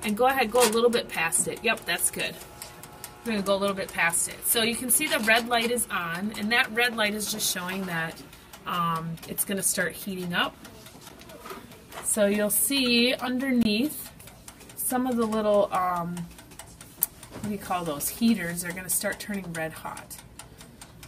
and go ahead, go a little bit past it. Yep, that's good. We're gonna go a little bit past it. So you can see the red light is on, and that red light is just showing that um, it's gonna start heating up. So you'll see underneath some of the little, um, what do you call those, heaters are gonna start turning red hot.